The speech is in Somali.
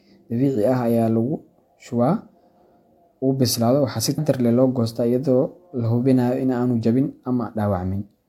adkaado oo u bislaado, waxa si taxaddar leh loo goostaa iyadoo la hubinayo in aanu jabin ama dhaawacmin.